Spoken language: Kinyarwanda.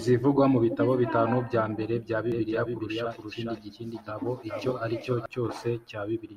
izivugwa mu bitabo bitanu bya mbere bya bibiliya kurusha ikindi gitabo icyo ari cyo cyose cya bibiliya